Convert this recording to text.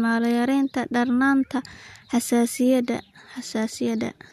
yaraynta darnaanta xasaasiyadda (xasaasiyadda).